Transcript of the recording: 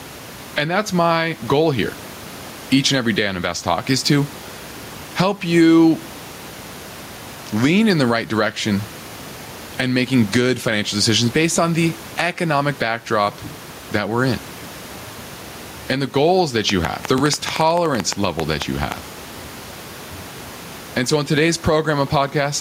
And that's my goal here each and every day on Invest Talk is to help you lean in the right direction and making good financial decisions based on the economic backdrop that we're in and the goals that you have, the risk tolerance level that you have. And so on today's program and podcast,